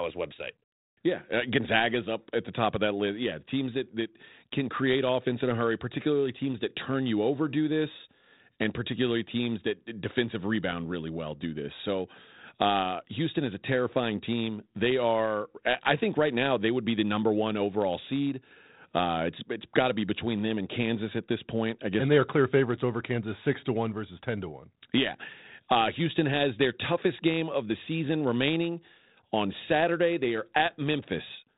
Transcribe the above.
website. Yeah, uh, Gonzaga's up at the top of that list. Yeah, teams that that can create offense in a hurry, particularly teams that turn you over do this, and particularly teams that defensive rebound really well do this. So. Uh, Houston is a terrifying team. They are, I think, right now they would be the number one overall seed. Uh, it's it's got to be between them and Kansas at this point. I guess, and they are clear favorites over Kansas, six to one versus ten to one. Yeah, uh, Houston has their toughest game of the season remaining on Saturday. They are at Memphis.